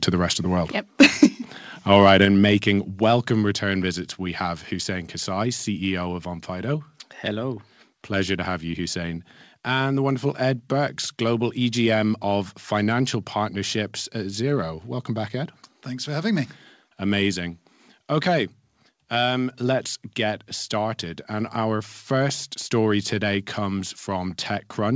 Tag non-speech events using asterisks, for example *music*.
to the rest of the world. Yep. *laughs* All right, and making welcome return visits, we have Husayn Kassai, CEO of Onfido. Hello. Pleasure to have you, Husayn. And the wonderful Ed Berks, Global EGM of Financial Partnerships at Xero. Welcome back, Ed. Thanks for having me. Amazing. Okay, um, let's get started. And our first story today comes from TechCrunch